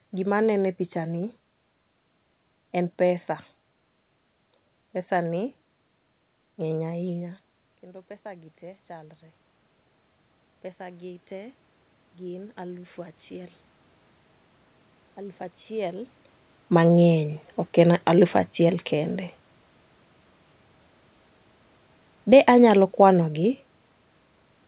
Gima nene picha ni en pesa, pesa ni ng'eny ahinya kendo pesa gi te chalre. Pesa gi te gin alufa chiel alufa chiel mang'eny ok en alufa chiel kende. De anyalo kwano gi